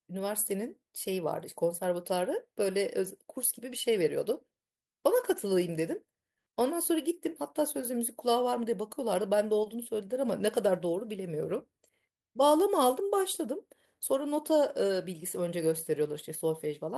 üniversitenin şeyi vardı, konservatuarı böyle öz- kurs gibi bir şey veriyordu. Ona katılayım dedim. Ondan sonra gittim. Hatta sözde müzik kulağı var mı diye bakıyorlardı. Ben de olduğunu söylediler ama ne kadar doğru bilemiyorum. Bağlama aldım, başladım. Sonra nota e, bilgisi önce gösteriyorlar işte solfej falan.